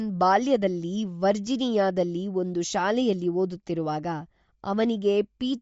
ಬಾಲ್ಯದಲ್ಲಿ ವರ್ಜೀನಿಯಾದಲ್ಲಿ ಒಂದು ಶಾಲೆಯಲ್ಲಿ ಓದುತ್ತಿರುವಾಗ ಅವನಿಗೇ